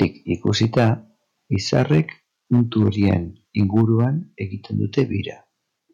ikusita, izarrek puntu horien inguruan egiten dute bira.